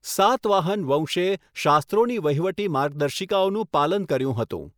સાતવાહન વંશે શાસ્ત્રોની વહીવટી માર્ગદર્શિકાઓનું પાલન કર્યું હતું.